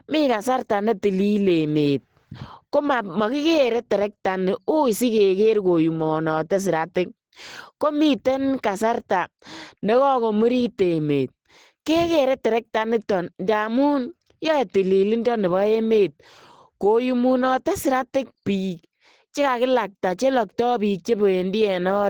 mi kasarta ne tilil en emet komokikere terekta ini ui sikere koyumunote siratik, komi kasarta nekokomurit emet kekere terekta initon ndamun yoe tililindo nebo emet, koyumunote siratik bik chekakilakta chelokto bik chebendi en